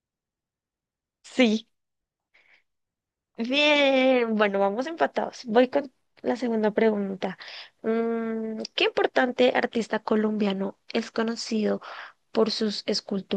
Sí. Bien. Bueno, vamos empatados. Voy con la segunda pregunta. Mm, ¿qué importante artista colombiano es conocido por sus esculturas